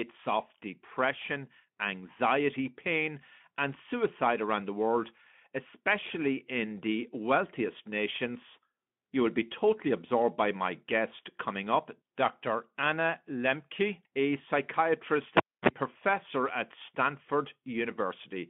of depression, anxiety, pain, and suicide around the world, especially in the wealthiest nations, you will be totally absorbed by my guest coming up, Dr. Anna Lembke, a psychiatrist professor at Stanford University.